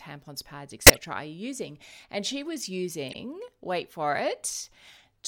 tampons, pads, etc. are you using? And she was using, wait for it,